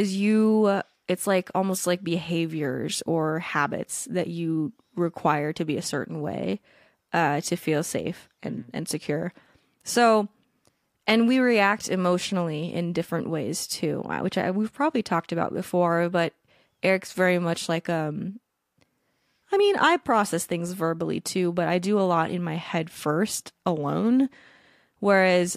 you it's like almost like behaviors or habits that you require to be a certain way uh, to feel safe and, mm-hmm. and secure. So, and we react emotionally in different ways too, uh, which I, we've probably talked about before, but Eric's very much like um I mean, I process things verbally too, but I do a lot in my head first alone. Whereas